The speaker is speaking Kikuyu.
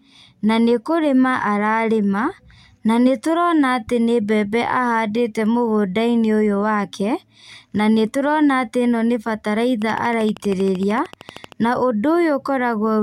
na nĩ kũrĩma ararĩma. Na nĩ tũrona atĩ nĩ mbembe ahandĩte mũgũnda-inĩ ũyũ wake. Na nĩ tũrona ĩno nĩ bataraitha araitĩrĩria, na ũndũ ũyũ ũkoragwo